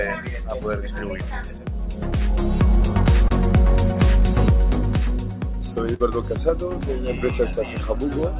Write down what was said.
a poder distribuir. soy Eduardo Casado de la empresa Espacio Jabugo.